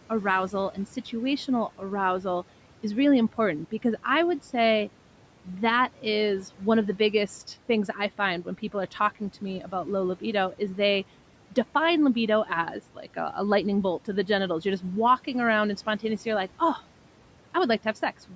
arousal and situational arousal is really important because I would say that is one of the biggest things I find when people are talking to me about low libido is they define libido as like a, a lightning bolt to the genitals. You're just walking around and spontaneously you're like, "Oh, I would like to have sex